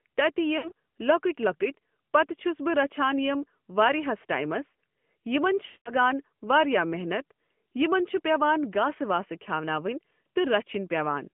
تتہِ یِم لۄکٕٹۍ لۄکٕٹۍ پَتہٕ چھُس بہٕ رَچھان یِم واریاہَس ٹایمَس یِمن چھِ لگان واریاہ محنت یِمن چھُ پیوان گاسہٕ واسہٕ کھٮ۪اناوٕنۍ تہٕ رَچھٕنۍ پیوان۔